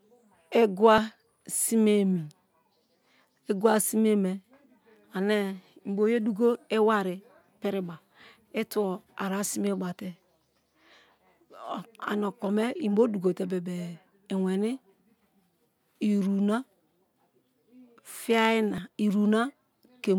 igwa sime emi igwa sime me ane i bo ye dugo iwari piriba i tubo ari a sime wate okome i bo dugo te bebe-e i weni iru na fiyai na iru na ke